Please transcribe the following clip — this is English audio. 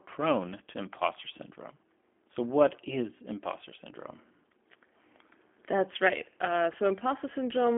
prone to imposter syndrome. So, what is imposter syndrome? That's right. Uh, so, imposter syndrome